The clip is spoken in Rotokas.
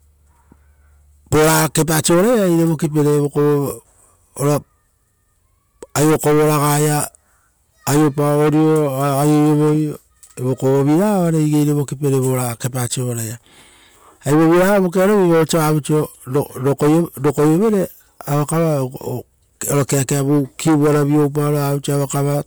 voraga kepaa sovaraia ragai re vokipere evo kovo ora aio kovo raga ia aioparo ri- aio iovoi, evo kovo viraga oai igeire vokipere vo kepaa sovaraia. Ari vovio raga vokiarovi vosa vavoiso roro- roko iovere avakava, eakera, kiuvu aravi oupaoro vavoisa avakava